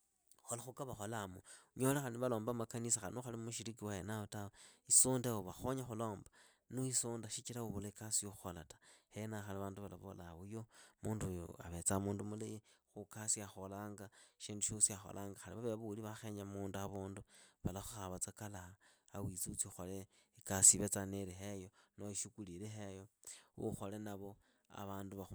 kholakhu ka vakholamu. Unyole khali ni valomba makanisa khali nuukhali mushiriki wa henaho tawe. isundeho vakhonye khulomba shichira uvula ikasi ya khola ta. Henaho khali vandu valavola munduyu avrtsa mundu mulahi. khukasi akholanga. shindu shyosi akholanga khali vavere vavoli vaakhenya mundu havundu valakhava tsa kalaha awitse utsi ukhole ikasi ilihoeyo noo ishukuli ilihoeyo uukhole navo, a vandu